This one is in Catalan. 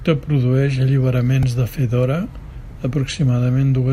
produeix alliberaments de Fedora aproximadament dues